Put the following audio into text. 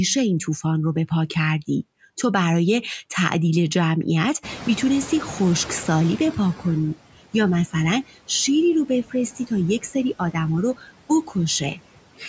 این طوفان رو به پا کردی تو برای تعدیل جمعیت میتونستی خشکسالی به پا کنی یا مثلا شیری رو بفرستی تا یک سری آدما رو بکشه نه